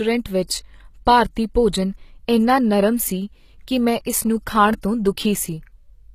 Restaurant ਵਿੱਚ ਭਾਰਤੀ ਭੋਜਨ ਇੰਨਾ ਨਰਮ ਸੀ ਕੀ ਮੈਂ ਇਸ ਨੂੰ ਖਾਣ ਤੋਂ ਦੁਖੀ ਸੀ।